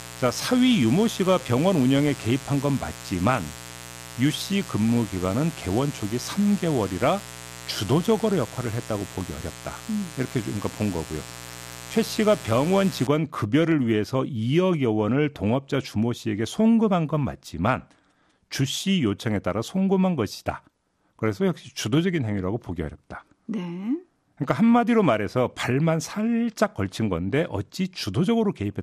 자, 사위 유모 씨가 병원 운영에 개입한 건 맞지만 유 씨 근무 기간은 개원 초기 3개월이라 주도적으로 역할을 했다고 보기 어렵다. 음. 이렇게 그러니까 본 거고요. 최 씨가 병원 직원 급여를 위해서 2억여 원을 동업자 주모 씨에게 송금한 건 맞지만 주 씨 요청에 따라 송금한 것이다. 그래서 역시 주도적인 행위라고 보기 어렵다. 네. 그러니까 한마디로 말해서 발만 살짝 걸친 건데 어찌 주도적으로 개입했다고